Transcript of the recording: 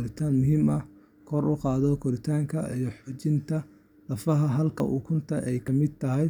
borotiin muhiim ah oo kor u qaada korriinka iyo xoojinta lafaha, halka ukunta ay ka mid tahay